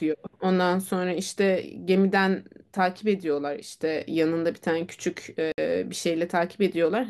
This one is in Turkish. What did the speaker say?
Ondan sonra işte gemiden takip ediyorlar işte yanında bir tane küçük e, bir şeyle takip ediyorlar.